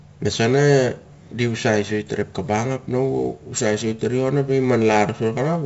Nasa di usal soi tar ep kubang, di usai soi tari on ap na i mangler so rak ana,